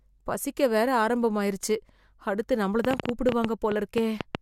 பசிக்க வேற ஆரம்பமாயிறுச்சு அடுத்து நம்மள தான் கூப்பிடுவாங்க போல இருக்கே